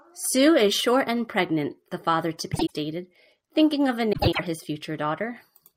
"Sue is short and pregnant", the father-to-be stated, thinking of a name for his future daughter.